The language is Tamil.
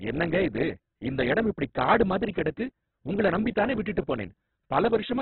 என்னங்க இது? இந்த இடம் இப்படி காடு மாதிரி கிடக்கு, உங்கள நம்பி தானே விட்டுட்டு போனேன், பல வருஷமா